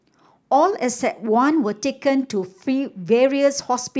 all except one were taken to various